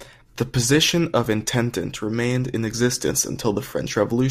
The position of Intendant remained in existence until the French Revolution.